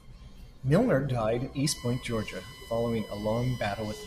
Milner died in East Point, Georgia, following a long battle with